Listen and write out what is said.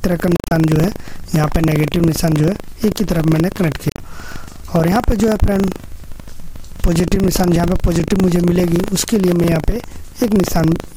तरह का निशान जो है यहाँ पर नेगेटिव निशान जो है एक ही तरफ मैंने कनेक्ट किया और यहाँ पे जो है फ्रेंड पॉजिटिव निशान जहाँ पे पॉजिटिव मुझे मिलेगी उसके लिए मैं यहाँ पे एक निशान